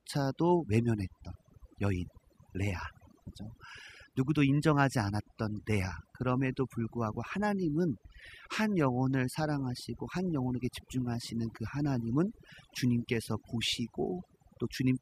야곱조차도 외면했던 여인, 레아. 그죠? 누구도 인정하지 않았던 레아. 그럼에도 불구하고 하나님은 한 영혼을 사랑하시고 한 영혼에게 집중하시는 그 하나님은 주님께서 보시고 또 주님께서